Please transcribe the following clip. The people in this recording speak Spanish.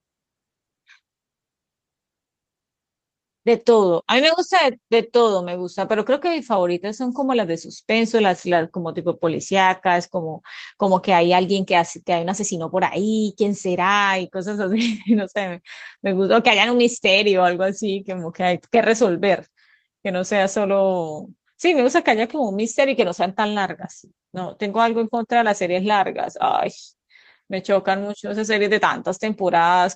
De todo. A mí me gusta de, de todo, me gusta, pero creo que mis favoritas son como las de suspenso, las, las como tipo policíacas, como, como que hay alguien que hace, que hay un asesino por ahí, quién será y cosas así, no sé, me, me gusta, o que hayan un misterio o algo así, como que hay que resolver, que no sea solo, sí, me gusta que haya como un misterio y que no sean tan largas. No, tengo algo en contra de las series largas. Ay. Me chocan mucho esas series de tantas temporadas